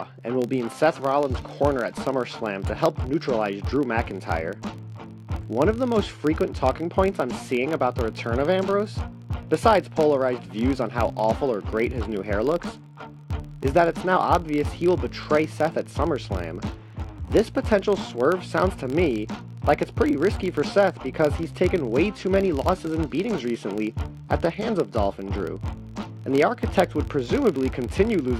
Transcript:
and will be in Seth Rollins' corner at SummerSlam to help neutralize Drew McIntyre. One of the most frequent talking points I'm seeing about the return of Ambrose, besides polarized views on how awful or great his new hair looks, is that it's now obvious he will betray Seth at SummerSlam. This potential swerve sounds to me like it's pretty risky for Seth because he's taken way too many losses and beatings recently at the hands of Dolph and Drew and the Architect would presumably continue losing